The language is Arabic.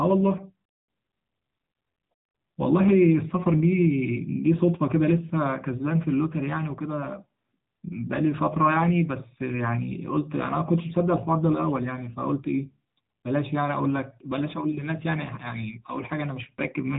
أه والله والله السفر جه جه صدفة كده لسه كسبان في اللوتري يعني وكده بقالي فترة يعني بس يعني قلت أنا ما كنتش مصدق الحوار ده الأول يعني فقلت إيه بلاش يعني أقول لك بلاش أقول للناس يعني يعني أول حاجة أنا مش متأكد منها